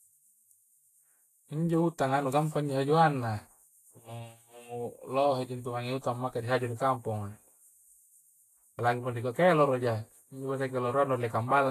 injo utanga, nu gampangji di hajuanna, nu lohe ji utanga maka di haju ri kampongan palagi punna dikuai keleroja injo biasa kalero nu ridallekang balla